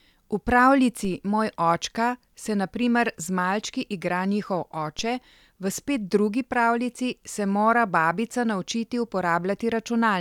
V pravljici Moj očka se na primer z malčki igra njihov oče, v spet drugi pravljici se mora babica naučiti uporabljati računalnik.